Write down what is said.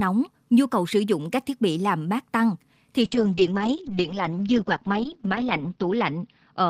nóng, nhu cầu sử dụng các thiết bị làm mát tăng, thị trường điện máy, điện lạnh, dư quạt máy, máy lạnh, tủ lạnh ở